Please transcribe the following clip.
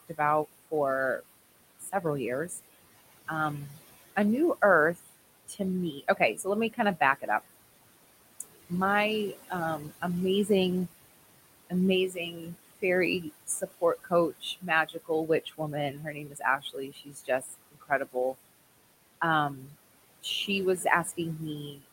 about for several years. Um, a new earth to me. Okay, so let me kind of back it up my um, amazing, amazing fairy support coach, magical witch woman. Her name is Ashley. She's just incredible. Um, she was asking me,